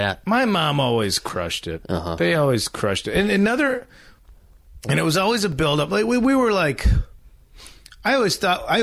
that. My mom always crushed it. Uh-huh. They always crushed it. And another, and it was always a buildup. Like we we were like. I always thought I